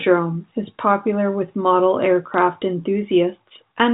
aerodrome is popular with model aircraft enthusiasts and